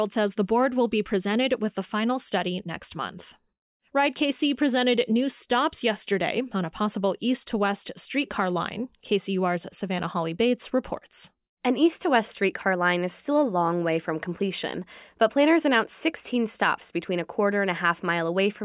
says the board will be presented with the final study next month. Ride KC presented new stops yesterday on a possible east to west streetcar line. KCUR's Savannah Hawley-Bates reports. An east to west streetcar line is still a long way from completion, but planners announced 16 stops between a quarter and a half mile away from